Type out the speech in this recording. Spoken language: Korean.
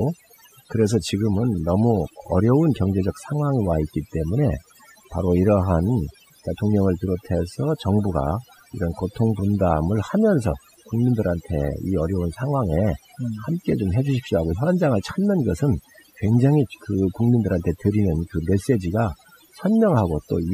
그래서 지금은 너무 어려운 경제적 상황에 와 있기 때문에 바로 이러한 대통령을 비롯해서 정부가 이런 고통 분담을 하면서 국민들한테 이 어려운 상황에 음. 함께 좀 해주십시오 하고 현장을 찾는 것은 굉장히 그 국민들한테 드리는 그 메시지가 선명하고 또 위기